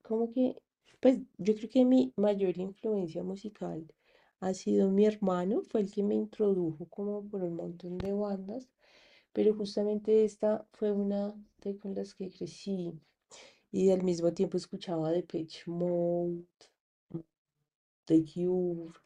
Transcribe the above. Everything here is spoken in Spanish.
como que, pues yo creo que mi mayor influencia musical ha sido mi hermano, fue el que me introdujo como por un montón de bandas, pero justamente esta fue una de con las que crecí y al mismo tiempo escuchaba Depeche Mode, The Cure,